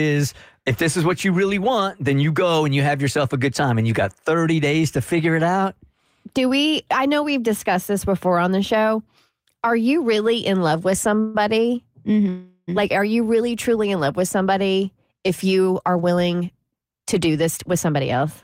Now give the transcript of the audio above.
is if this is what you really want, then you go and you have yourself a good time and you got 30 days to figure it out. Do we I know we've discussed this before on the show. Are you really in love with somebody? Mm-hmm. Like are you really truly in love with somebody if you are willing to do this with somebody else?